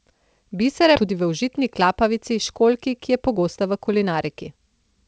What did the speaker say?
Bisere tudi v užitni klapavici, školjki, ki je pogosta v kulinariki.